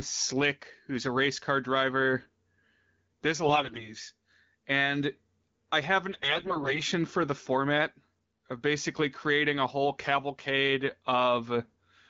Slick, who's a race car driver there's a lot of these. And I have an admiration for the format of basically creating a whole cavalcade of